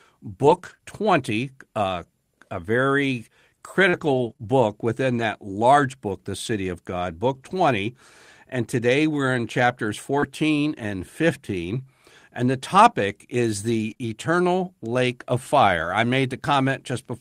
Book 20, uh, a very critical book within that large book, The City of God, Book 20, and today we're in chapters 14 and 15. And the topic is the eternal lake of fire. I made the comment just